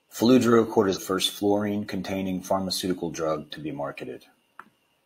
Fludrocortisone first fluorine-containing pharmaceutical drug to be marketed.